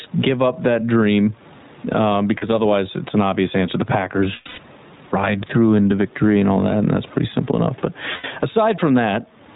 give up that dream um, because otherwise, it's an obvious answer. The Packers ride through into victory and all that, and that's pretty simple enough. But aside from that,